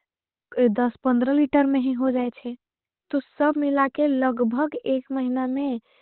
लिटर में ही हो जाएछे तो सब। मिलाके लगभग एक महिना में